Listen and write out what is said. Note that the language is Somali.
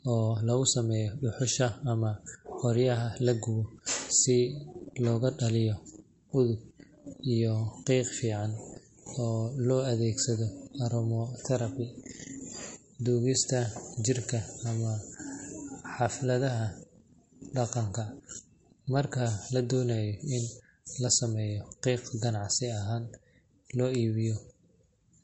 oo laga sameeyo dhuxusha ama qoryaha la gubo si looga dhaliyo udug iyo qiiq fiican oo loo adeegsado aromatherapy, duugista jirka, ama xafladaha dhaqanka. Marka la doonayo in la sameeyo qiiq ganacsi ahaan loo iibiyo,